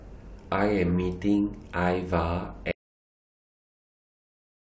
I Am meeting Iva